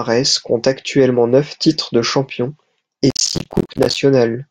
compte actuellement neuf titres de champions et six Coupes nationales.